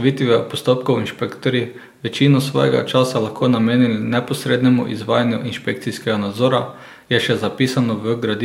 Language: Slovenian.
postopkov inšpektorji večino svojega časa lahko namenili neposrednemu izvajanju inšpekcijskega nadzora, je še zapisano v